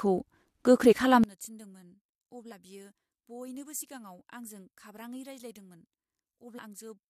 गोख्रै खालामनो थिनदोंमोन अब्ला बियो बयनिबो सिगाङाव आंजों खाब्राङै रायज्लायदोंमोन, अब्ला आं जोबोद